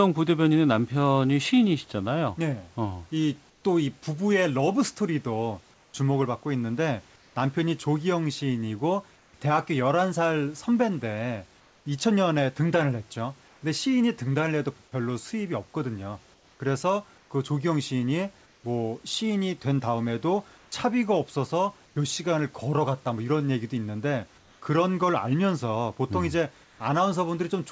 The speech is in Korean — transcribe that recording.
부대변인의 남편이 시인이시잖아요. 네. 어. 이또이 이 부부의 러브 스토리도 주목을 받고 있는데 남편이 조기영 시인이고 대학교 11살 선배인데 2000년에 등단을 했죠. 근데 시인이 등단을 해도 별로 수입이 없거든요. 그래서 그 조기영 시인이 뭐 시인이 된 다음에도 차비가 없어서 몇 시간을 걸어갔다 뭐 이런 얘기도 있는데 그런 걸 알면서 보통 음. 이제 아나운서분들이 좀